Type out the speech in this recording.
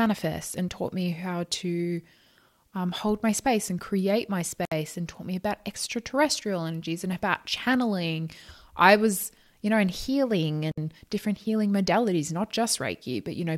manifest and taught me how to um, hold my space and create my space and taught me about extraterrestrial energies and about channeling i was you know, and healing and different healing modalities, not just Reiki, but, you know,